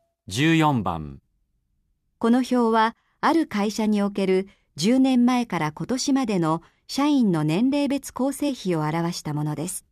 14番この表はある会社における10年前から今年までの社員の年齢別構成比を表したものです。